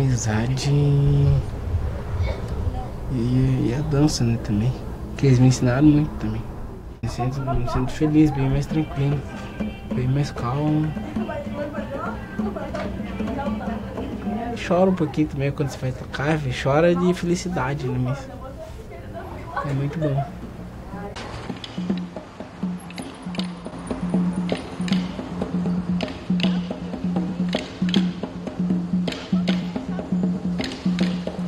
amizade e, e a dança, né, também que eles me ensinaram muito também. Me sinto, me sinto feliz, bem mais tranquilo, bem mais calmo. Chora um pouquinho também quando você vai tocar, chora de felicidade no né, mesmo. É muito bom.